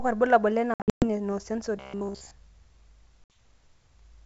kakua irbulabol le moyian e no sensory loss.